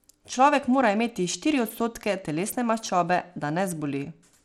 Človek mora imeti štiri odstotke telesne maščobe, da ne zboli.